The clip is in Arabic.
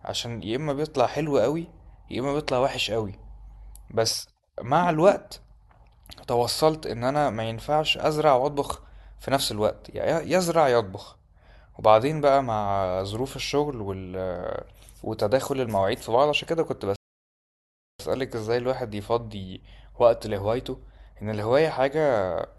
عشان يا اما بيطلع حلو قوي يا اما بيطلع وحش قوي بس مع الوقت توصلت ان انا ما ينفعش ازرع واطبخ في نفس الوقت يعني يزرع يطبخ وبعدين بقى مع ظروف الشغل وال وتداخل المواعيد في بعض عشان كده كنت بسألك ازاي الواحد يفضي وقت لهوايته ان الهواية حاجة